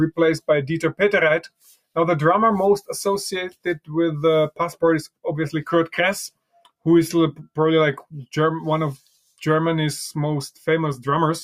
replaced by Dieter Petereit. Now, the drummer most associated with uh, Passport is obviously Kurt Kress, who is probably like Germ one of Germany's most famous drummers.